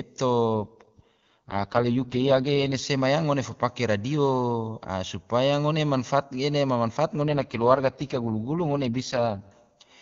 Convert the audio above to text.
leptop, a kalo yuke ia ge ena sema yang ngone fo pake radio, a supaya ngone manfaat ge ene ma manfaat ngone na keluarga tika gulu-gulu ngone bisa